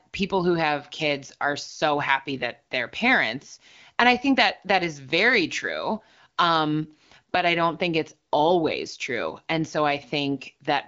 people who have kids are so happy that they're parents. And I think that that is very true. Um, but I don't think it's always true. And so I think that